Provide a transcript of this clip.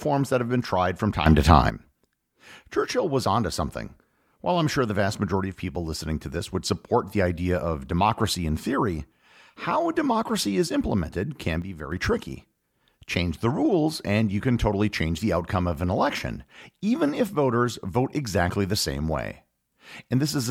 forms that have been tried from time to time. Churchill was onto something. While I'm sure the vast majority of people listening to this would support the idea of democracy in theory, how democracy is implemented can be very tricky. Change the rules, and you can totally change the outcome of an election, even if voters vote exactly the same way. And this is